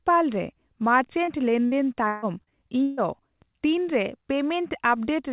PayPal ᱨᱮ merchant ᱞᱮᱱᱫᱮᱱ ᱛᱟᱭᱚᱢ ᱤᱧ ᱫᱚ ᱛᱤᱱ ᱨᱮ ᱯᱮᱢᱮᱱᱴ ᱟᱯᱰᱮᱴ